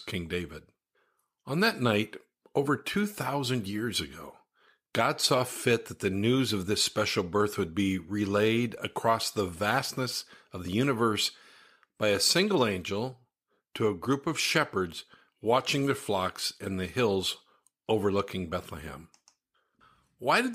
King David. On that night, over 2,000 years ago, God saw fit that the news of this special birth would be relayed across the vastness of the universe by a single angel to a group of shepherds watching their flocks in the hills overlooking Bethlehem. Why did